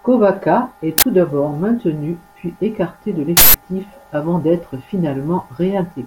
Kohvakka est tout d'abord maintenu puis écarté de l'effectif avant d'être finalement réintégré.